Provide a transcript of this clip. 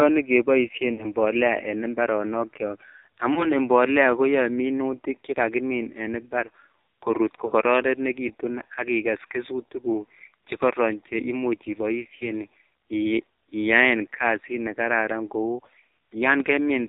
ni keboisien imolea en imbaronok chok amun imbolea koyoe minutik che jakimin en impar ko kororonekitun ak iges kesut guk che koron che imuch iyaen kasit nekararan kou yan kemin